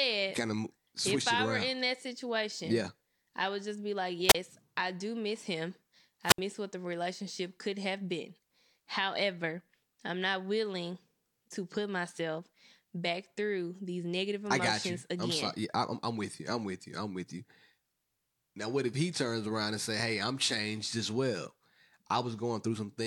said. Kind of. If I were in that situation, yeah, I would just be like, yes, I do miss him. miss what the relationship could have been. However, I'm not willing to put myself back through these negative emotions I got you. again. I'm, sorry. Yeah, I'm, I'm with you. I'm with you. I'm with you. Now, what if he turns around and say, "Hey, I'm changed as well. I was going through some